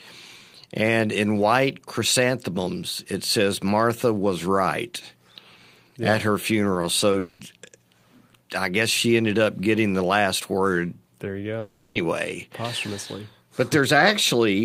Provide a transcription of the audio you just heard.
And in white chrysanthemums, it says, Martha was right yeah. at her funeral. So I guess she ended up getting the last word there you go. Anyway, posthumously. But there's actually,